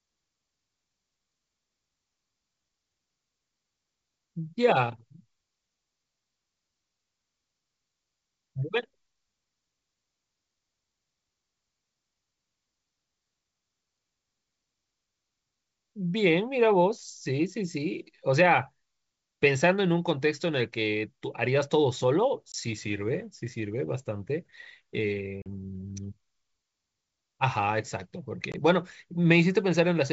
ya. Bueno, bien, mira vos, sí, sí, sí. O sea. Pensando en un contexto en el que tú harías todo solo, sí sirve, sí sirve bastante. Eh, ajá, exacto, porque, bueno, me hiciste pensar en la